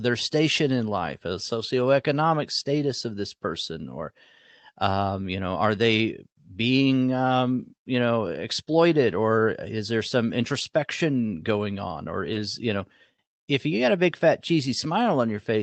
their station in life, a socioeconomic status of this person, or um, you know, are they being um, you know exploited, or is there some introspection going on, or is you know. If you got a big fat cheesy smile on your face,